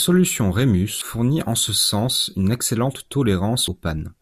solution Remus fournit en ce sens une excellente tolérance aux pannes.